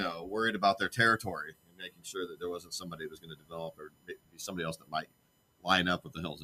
know, worried about their territory and making sure that there wasn't somebody that was going to develop or be somebody else that might line up with the Hell's